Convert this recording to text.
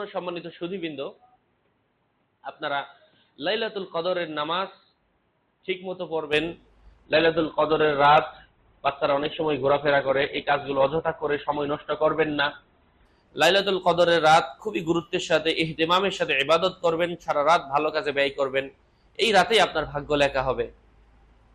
সম্মানিত সুধীবৃন্দ আপনারা লাইলাতুল কদরের নামাজ ঠিকমতো পড়বেন লাইলাতুল কদরের রাত বাচ্চারা অনেক সময় ঘোরাফেরা করে এই কাজগুলো অযথা করে সময় নষ্ট করবেন না লাইলাতুল কদরের রাত খুবই গুরুত্বের সাথে এহতেমামের সাথে ইবাদত করবেন সারা রাত ভালো কাজে ব্যয় করবেন এই রাতেই আপনার ভাগ্য লেখা হবে